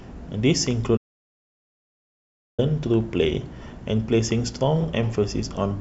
these include learn through play and placing strong emphasis on